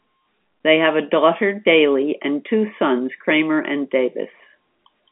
They have a daughter, Daley, and two sons, Kramer and Davis.